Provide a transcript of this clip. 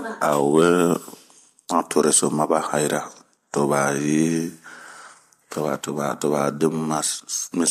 a owee han toreso maba hayira to bs yiii ,toba toba demumi